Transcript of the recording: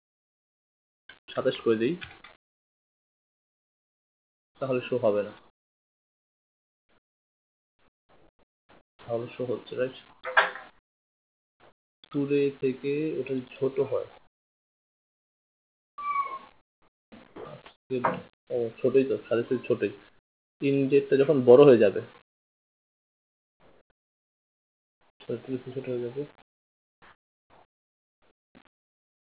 সাতাশ করে দিই তাহলে শো হবে না আচ্ছা তাহলে শো হচ্ছে রাইট টুরে থেকে ওটা ছোট হয় আজকে ও ছোটই তো সাতাশের ছোটই ইনডেটটা যখন বড় হয়ে যাবে ছোট হয়ে যাবে